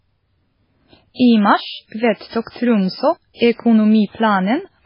I mars vedtok Tromsø økonomiplanen